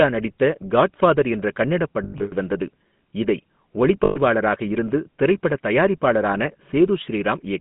நடித்த காட்ஃபாதர் என்ற கன்னடப் படம் வெளிவந்தது, இதை ஒளிப்பதிவாளராக இருந்து திரைப்பட தயாரிப்பாளரான சேது ஸ்ரீராம்